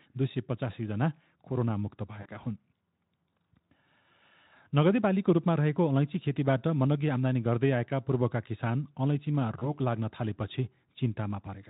दुई सय पचासीजना कोरोनामुक्त भएका हुन् नगदी बालीको रूपमा रहेको अलैँची खेतीबाट मनगी आम्दानी गर्दै आएका पूर्वका किसान अलैँचीमा लाग्न थालेपछि चिन्तामा परेका